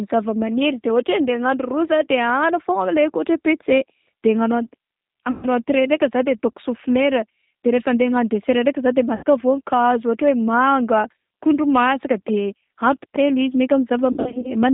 amin'ny zavamaniry telo de ôhatra hoe andeha anao ro za de agnana foagna alaiko ôhatra hoe petsay de agnano agnano entrée ndraika za de ataoko soflera de rehefa andeha agnano desera ndraiky za de malaka voankazo ôhatra hoe manga, akondro masaka de ampy telo izy miainga amy zava- zava-maniry.